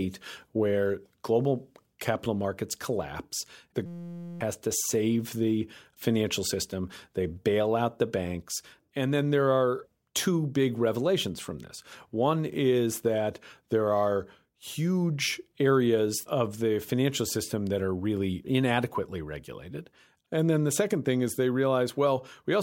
where global capital markets collapse. The has to save the financial system, they bail out the banks. And then there are two big revelations from this. One is that there are huge areas of the financial system that are really inadequately regulated. And then the second thing is they realize, well, we